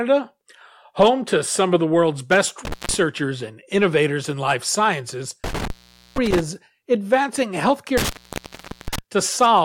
Home to some of the world's best researchers and innovators in life sciences, is advancing healthcare to solve